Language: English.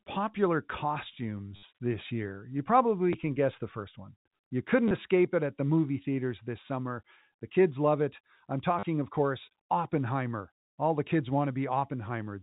popular costumes this year? You probably can guess the first one. You couldn't escape it at the movie theaters this summer. The kids love it. I'm talking, of course, Oppenheimer. All the kids want to be Oppenheimer,